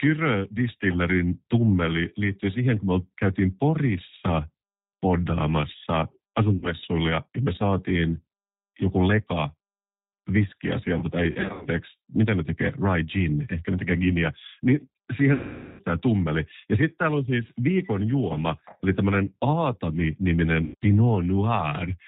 Kyrö Distillerin tummeli liittyy siihen, kun me käytiin Porissa poddaamassa asuntomessuilla ja me saatiin joku leka viskiä sieltä, tai ei, anteeksi, mitä ne tekee? Rye gin, ehkä ne tekee ginia. Niin siihen tämä tummeli. Ja sitten täällä on siis viikon juoma, eli tämmöinen Aatami-niminen Pinot Noir,